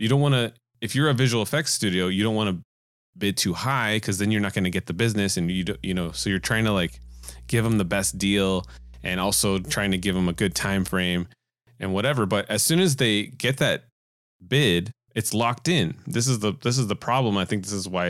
you don't want to, if you're a visual effects studio, you don't want to bid too high because then you're not going to get the business and you, you know, so you're trying to like give them the best deal and also trying to give them a good time frame and whatever. But as soon as they get that bid, it's locked in. This is the this is the problem. I think this is why